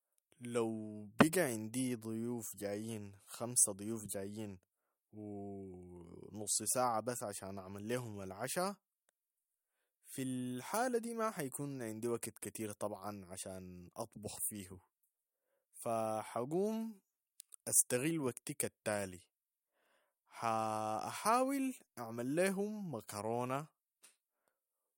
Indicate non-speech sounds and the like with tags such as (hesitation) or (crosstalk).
لو بقى (noise) عندي ضيوف جايين، خمسة ضيوف جايين و (hesitation) نص ساعة بس عشان اعمل ليهم العشاء، في الحالة دي ما حيكون عندي وقت كتير طبعا عشان اطبخ فيو، ف- حقوم استغل وقتي كالتالي حا (hesitation) حاول اعمل ليهم مكرونة (noise)